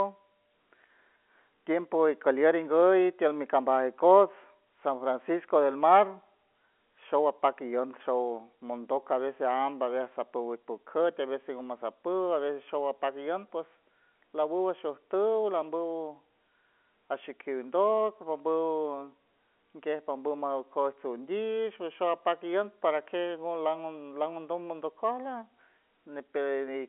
tiempo ikalier nguy tiel mi kambaj ikojts san francisco del mar showa apak ient show mondock cabeza amba gue sajpow gui po küt a vese ngo masapuw a veces showa apac ient ps lawuw wush shajpuw lambuw ashikij ndock bombuw guej pambo maw kojts undish usha apac ient para que ngo la- la- langondom mondocor laj nepe